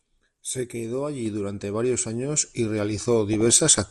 Se quedó allí durante varios años, y realizó diversas